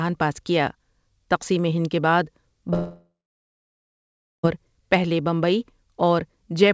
پاس کیا تقسیم ہند کے بعد اور پہلے بمبئی اور جے